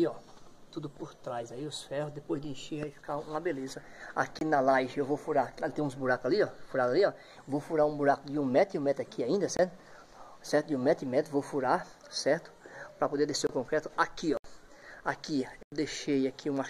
aí, ó, tudo por trás. Aí os ferros, depois de encher, aí ficar uma beleza. Aqui na laje eu vou furar, tem uns buracos ali, ó, furado ali, ó. Vou furar um buraco de um metro e um metro aqui ainda, certo? Certo, de um metro e metro vou furar, certo? Para poder descer o concreto aqui, ó. Aqui, deixei aqui umas